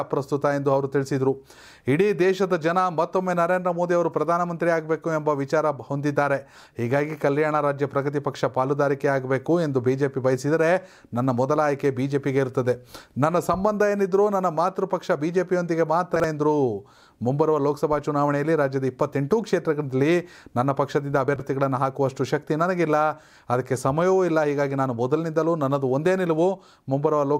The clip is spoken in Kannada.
ಅಪ್ರಸ್ತುತ ಎಂದು ಅವರು ತಿಳಿಸಿದರು ಇಡೀ ದೇಶದ ಜನ ಮತ್ತೊಮ್ಮೆ ನರೇಂದ್ರ ಮೋದಿ ಅವರು ಪ್ರಧಾನಮಂತ್ರಿ ಆಗಬೇಕು ಎಂಬ ವಿಚಾರ ಹೊಂದಿದ್ದಾರೆ ಹೀಗಾಗಿ ಕಲ್ಯಾಣ ರಾಜ್ಯ ಪ್ರಗತಿ ಪಕ್ಷ ಪಾಲುದಾರಿಕೆ ಆಗಬೇಕು ಎಂದು ಪಿ ಬಯಸಿದರೆ ನನ್ನ ಮೊದಲ ಆಯ್ಕೆ ಪಿಗೆ ಇರುತ್ತದೆ ನನ್ನ ಸಂಬಂಧ ಏನಿದ್ರು ನನ್ನ ಮಾತೃಪಕ್ಷ ಪಿಯೊಂದಿಗೆ ಮಾತ್ರ ಎಂದರು ಮುಂಬರುವ ಲೋಕಸಭಾ ಚುನಾವಣೆಯಲ್ಲಿ ರಾಜ್ಯದ ಇಪ್ಪತ್ತೆಂಟು ಕ್ಷೇತ್ರಗಳಲ್ಲಿ ನನ್ನ ಪಕ್ಷದಿಂದ ಅಭ್ಯರ್ಥಿಗಳನ್ನು ಹಾಕುವಷ್ಟು ಶಕ್ತಿ ನನಗಿಲ್ಲ ಅದಕ್ಕೆ ಸಮಯವೂ ಇಲ್ಲ ಹೀಗಾಗಿ ನಾನು ಮೊದಲಿನಿಂದಲೂ ನನ್ನದು ಒಂದೇ ನಿಲುವು ಮುಂಬರುವ